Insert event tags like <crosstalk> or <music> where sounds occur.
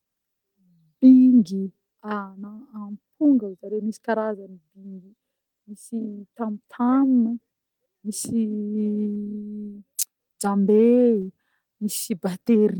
bingy <hesitation> na amponga ozinjare misy karazany bingy, misy tam tam, <noise> misy <hesitation> jambehy, misy batterie